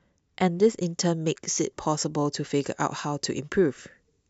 and this in turn makes it possible to figure out how to improve